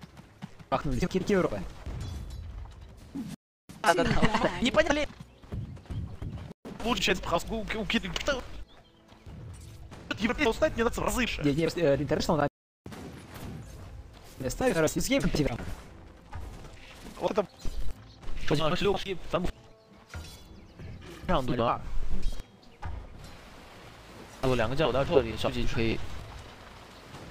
Пахнули. Кирки Европы. Да, да, да. Не поняли. Лучше часть проску у Кирки. Европейского узнать мне надо в разы. Я International э, на... Я ставлю на российский гейм тебя. Вот это... Там... Там туда. 我两个教到这里，小鸡吹。